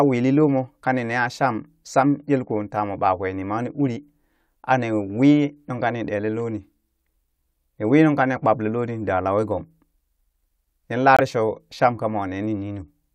wili lomo ka ni neha sham, sham yelkoo tamoon ɓakwe nima ni uri, anii wii nunka ni ɗele looni ni wii nungka ni wii kpaple loni daa lawe gom nin larere sho sham kamwa ne ni nunu,